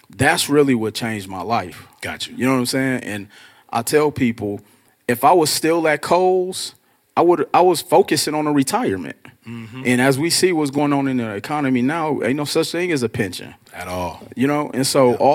That's really what changed my life. Got You You know what I'm saying? And I tell people, if I was still at Kohl's, I would I was focusing on a retirement. Mm-hmm. And as we see what's going on in the economy now, ain't no such thing as a pension. At all. You know, and so yeah. all